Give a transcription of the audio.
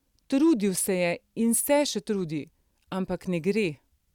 trudil se je in se še trudi, ampak ne gre.